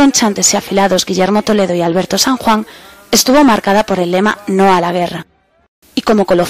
tronchantes y afilados Guillermo Toledo y Alberto San Juan, estuvo marcada por el lema No a la guerra. Y como colofón